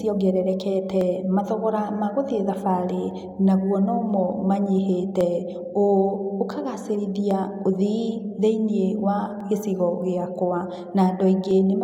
ciongererekete mathogora ma gũthiĩ thabarĩ naguo nomo manyihĩte ũũ ũkagacĩrithia ũthii thĩiniĩ wa gĩcigo gĩkwa na andũ aingĩ